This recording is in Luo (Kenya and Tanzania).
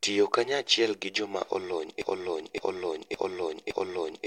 Tiyo kanyachiel gi joma olony